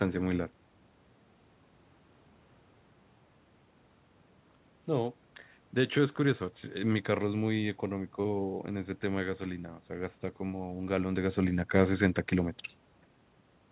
distancia muy larga? No, de hecho es curioso, s- eh, mi carro es muy económico en ese tema de gasolina, o sea, gasta como un galón de gasolina cada 60 kilómetros,